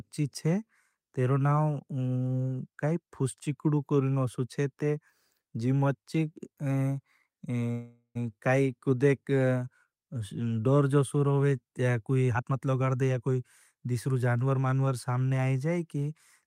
मच्ची छे, तेरो नाओ काई फुष्ची कुड़ू करीन आशु छे ते। जी मच्ची काई कुदेक डोर जो शुरूर होगे, या कुई हाथ मात लगार दे, या कुई दिशरू जानवर, मानवर सामने आये जाए की,